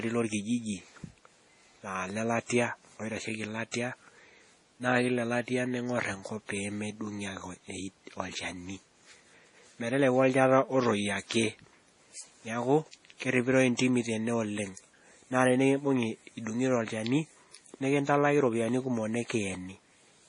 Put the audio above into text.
lorkijiji laa ilelatia loitasheki latia maa kila elatia ning'orr enkop pee medung'i ake oe olchani meteleku olchata otoyio ake niaku keripitoi intimi tene oleng naa tenikimbung'i idung'ito olchani nikintalaki iropiyianikumok nikiyeni.